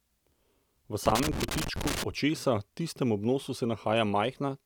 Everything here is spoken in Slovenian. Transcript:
V samem kotičku očesa, tistem ob nosu, se nahaja majhna,